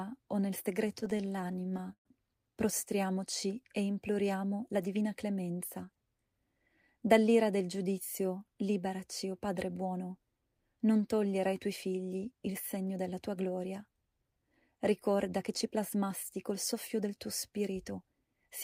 o nel segreto dell'anima, prostriamoci e imploriamo la divina clemenza. Dall'ira del giudizio, liberaci, o Padre buono, non togliere ai tuoi figli il segno della tua gloria. Ricorda che ci plasmasti col soffio del tuo spirito,